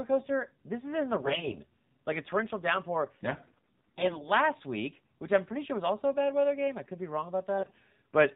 coaster, this is in the rain, like a torrential downpour. Yeah. And last week, which I'm pretty sure was also a bad weather game, I could be wrong about that, but